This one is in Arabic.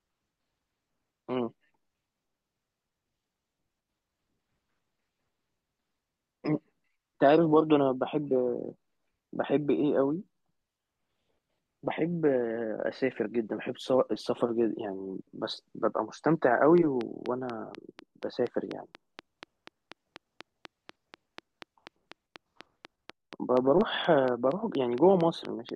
انت عارف برضو انا بحب بحب ايه قوي بحب آه، اسافر جدا بحب السو- السفر جدا يعني بس ببقى مستمتع قوي و... وانا بسافر يعني ب- بروح آه، بروح يعني جوه مصر مش